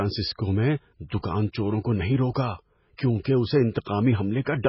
Francisco میں دکان چوروں کو نہیں روکا کیونکہ اسے انتقامی حملے کا